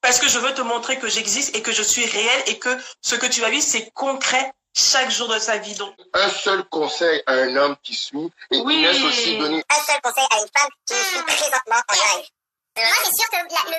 parce que je veux te montrer que j'existe et que je suis réel et que ce que tu vas vivre, c'est concret chaque jour de sa vie. Donc. Un seul conseil à un homme qui suit et il laisse aussi donner un seul conseil à une femme qui nous hmm. suit présentement en live. Moi, c'est sûr que